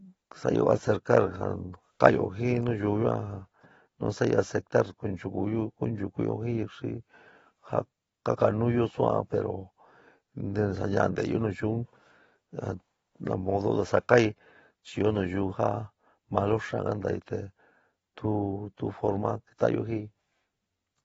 sa'ayo acercar jaa kaányo jin nayuú yuan nu saɨ aceptar kunchukuyo jin'ɨ xi ja kaka nuúyo suaa pero ntesa yaa nteyó nayuú un na modo nasa ka-ɨ chi ɨó nayuú ja malo xaán kantaɨ te tu tu forma keta'anyo jin'ɨ.